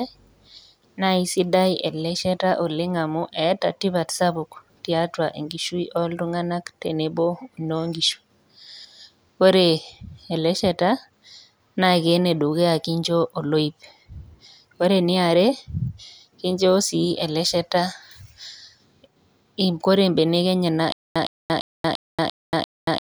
naa esidai ele shata oleng amu etaa tipat sapuk oleng tiatua enkishui oo iltung'ana tenebo enoo nkishu ore ele shata ene dukuya naa kincho oloip ore entoki niarr kicho sii ele shata ore mbeneke enyena embolea nilo